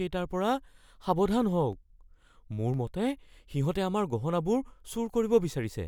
মানুহকেইটাৰ পৰা সাৱধান হওক। মোৰ মতে সিহঁতে আমাৰ গহনাবোৰ চুৰ কৰিব বিচাৰিছে।